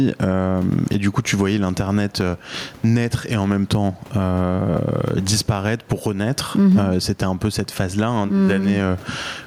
euh, et du coup tu voyais l'Internet euh, naître et en même temps euh, disparaître pour renaître, mhm. c'était un peu cette phase-là, hein, mhm.